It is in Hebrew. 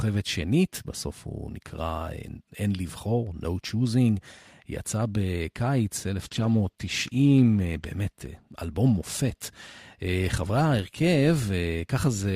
רוכבת שנית, בסוף הוא נקרא אין לבחור, No Choosing, יצא בקיץ 1990, אה, באמת אה, אלבום מופת. חברי ההרכב, ככה זה